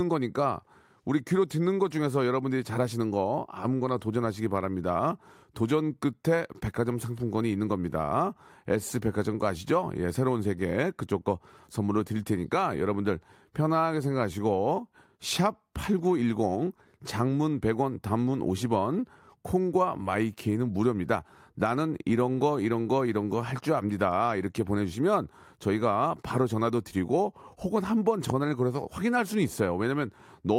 거니까 우리 귀로 듣는 것 중에서 여러분들이 잘하시는 거 아무거나 도전하시기 바랍니다. 도전 끝에 백화점 상품권이 있는 겁니다. S 백화점 거 아시죠? 예, 새로운 세계 그쪽 거 선물로 드릴 테니까 여러분들 편하게 생각하시고 샵 8910 장문 100원 단문 50원 콩과 마이케이는 무료입니다. 나는 이런 거 이런 거 이런 거 할 줄 압니다. 이렇게 보내주시면 저희가 바로 전화도 드리고 혹은 한번 전화를 걸어서 확인할 수는 있어요. 왜냐면